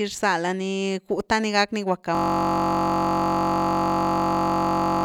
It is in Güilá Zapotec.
rzalda ni, gutha ni gack ni guacamol,